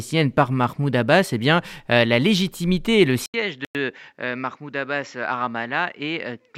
palestiniennes par Mahmoud Abbas, eh bien, la légitimité et le siège de Mahmoud Abbas à Ramallah est